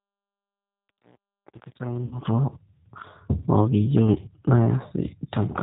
Ore enkitayunoto oo .....keyieu nayasi tenkata